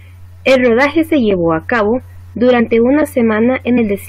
El rodaje se llevó a cabo durante una semana en el